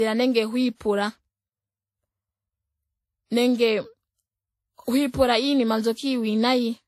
nenge ho ipula nege ho ipula iinima mbyoka iiwinayi